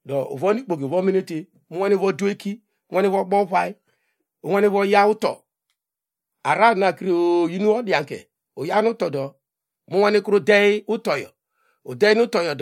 do vuonde ikpoki uvormenete unwane ro dueki unwane vo bo ovay mumware van yaw uto ararar na kreo o iyin odianke uyan ntodo munwane kru dey utoyo udey nu utoyodo